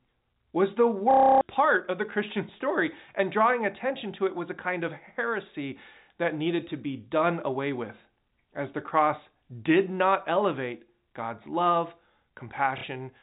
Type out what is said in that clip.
was the worst part of the Christian story, and drawing attention to it was a kind of heresy that needed to be done away with, as the cross did not elevate God's love, compassion,